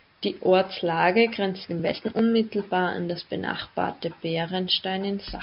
Die Ortslage grenzt im Westen unmittelbar an das benachbarte Bärenstein in